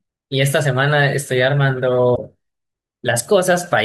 Y esta semana estoy armando. las cosas para